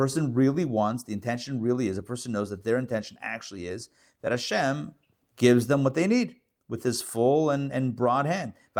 person really wants, the intention really is, a person knows that their intention actually is that Hashem gives them what they need with his full and, and broad hand.